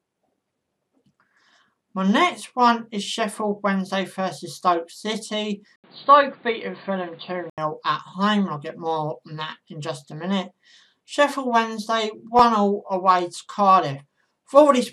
My next one is Sheffield Wednesday versus Stoke City. Stoke beating Fulham 2 0 at home. I'll get more on that in just a minute. Sheffield Wednesday 1 0 away to Cardiff. We've already